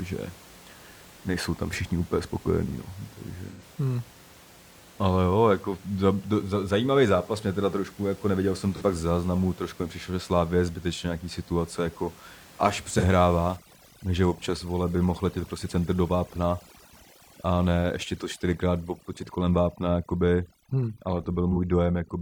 že nejsou tam všichni úplně spokojení, no, takže... Hmm. Ale jo, jako za, za, zajímavý zápas, mě teda trošku, jako neviděl jsem to pak z záznamu, trošku mi přišlo, že Slávě zbytečně nějaký situace, jako až přehrává, že občas vole by mohl letět prostě centr do vápna a ne ještě to čtyřikrát obtočit kolem vápna, jakoby, hmm. ale to byl můj dojem, jakoby